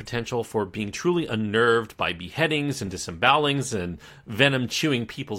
potential for being truly unnerved by beheadings and disembowelings and venom chewing people's